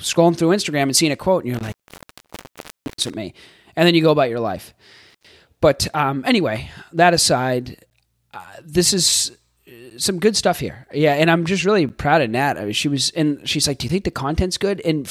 scrolling through Instagram and seeing a quote. And you're me. And then you go about your life. But um, anyway, that aside, uh, this is some good stuff here. Yeah, and I'm just really proud of Nat. I mean, she was and she's like, "Do you think the content's good?" And